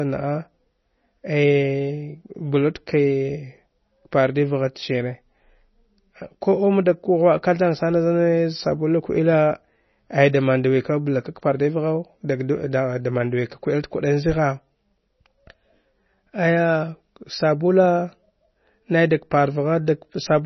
zan na’a ei bla wud kee pardi vgha da shire kuomo dag ku ghwaa kathan sana zee sabula ku’ile ay da man da wi kau bla ka ka pardi vghau da man dawika ku’il da kuɗan zigha aya sabula nai dag par vgha dag sabula